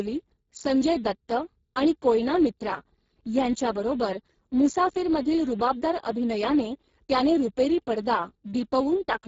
संजय दत्त आणि कोयना मित्रा ह्यांच्याबरोबर, मुसाफिरमधील रुबाबदार अभिनयाने, त्याने रुपेरी पडदा दिपवून टाकला.